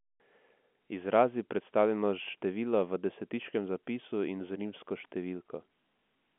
Izrazi predstavljeno število v desetiškem zapisu in z rimsko številko.